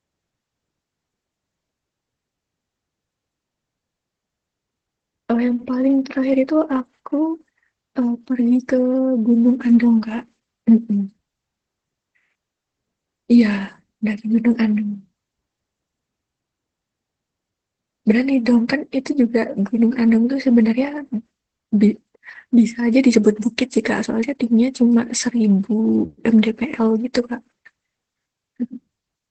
oh, yang paling terakhir itu aku eh, pergi ke Gunung Andong kak Mm-mm. iya dari Gunung Andong berani dong kan itu juga Gunung Andong tuh sebenarnya bi- bisa aja disebut bukit sih kak soalnya tingginya cuma seribu mdpl gitu kak